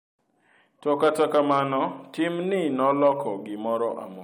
To kata kamano timni noloko gimoro